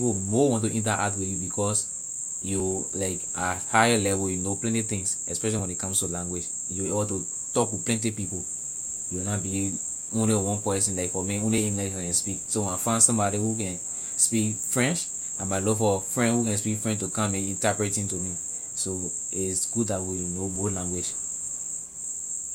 more want to interact with you because you like at higher level you know plenty things especially when a comes to language you will be able to talk to plenty people you will na be only one person like for me only english I can speak so when I find somebody who can speak french I might look for friend who can speak french to come be interpreting to me. so it’s good that we know more language.